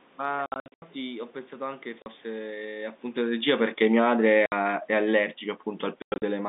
Ma infatti ho pensato anche fosse appunto allergia perché mia madre è, a- è allergica appunto al pelo delle